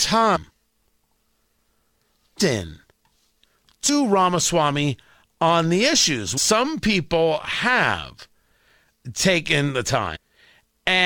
time listen to Ramaswamy on the issues? some people have taken the time,